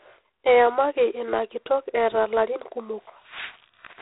Eyamaki ina kitok eeta larin kumok.